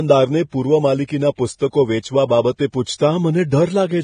દુકાનદારને પૂર્વ માલિકીના પુસ્તકો વેચવા બાબતે પૂછતાં મને ડર લાગે